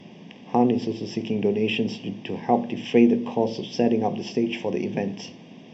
Han is also seeking donations to help defray the cost of setting up the stage for the event